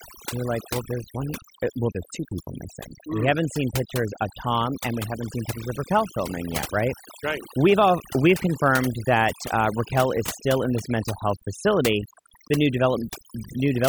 we were like, well, there's one, eh, well, there's two people missing. Mm. We haven't seen pictures of Tom, and we haven't seen pictures of Raquel filming yet, right? Strange. We've all we've confirmed that uh, Raquel is still in this mental health facility. The new development new